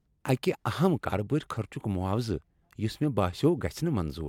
اکہ اہم کاربٲری خرچک معاوضہٕ یس مےٚ باسیو گژھہ نہٕ منظور۔